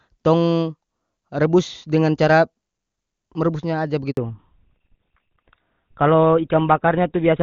tong rebus dengan cara merebusnya aja begitu kalo ikan bakarnya tu biasa